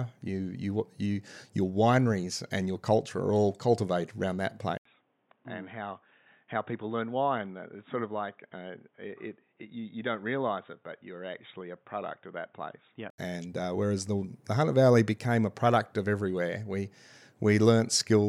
you, you, you, your wineries and your culture are all cultivated around that place mm. and how, how people learn wine. It's sort of like uh, it, it, it you, you, don't realize it, but you're actually a product of that place. Yeah. And uh, whereas the, the Hunter Valley became a product of everywhere, we, we learnt skills